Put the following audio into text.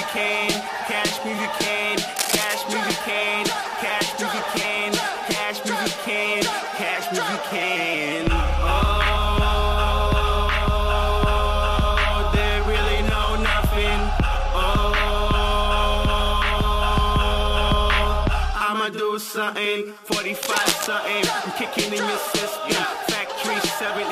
something, 45 something. I'm kicking in your system. Factory 7 8,